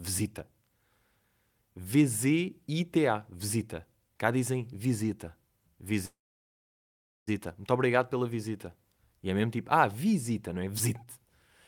Visita. V-Z-I-T-A. Visita. Cá dizem visita. Visita. Muito obrigado pela visita. E é mesmo tipo, ah, visita, não é? Visite.